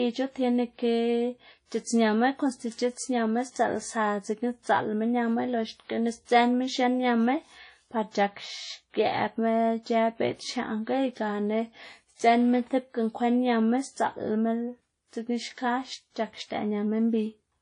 mbic̲h̲o tiene ke c̲h̲idzñama kon stib c̲h̲idzñama dzaꞌl- lsa dzekna sdzaꞌlma ñana loxgana sdzënma x̱aꞌn ñama par c̲h̲ak xgëꞌbma c̲h̲ë beꞌd xiaꞌnga y gana sdzënma tibga nkwen ñama sdzaꞌlma dzekna xka c̲h̲ak xdëꞌ ñama mbi.